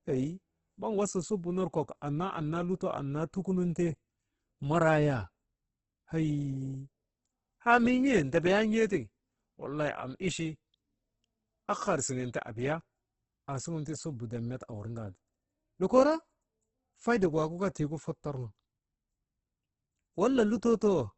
Hey maŋ wasa subu ner kok annaa, annaa, lutoo annaa tukunun ti maraa yaa, hey haa mii n̰ee ndebeyan n̰eetiŋ, walay am iche ahar siŋen ta abiya, aasuŋun ti subaden met awurŋaandi, lokooraa faydek waagu kaa tiigu fot torŋo. Wala lutoo too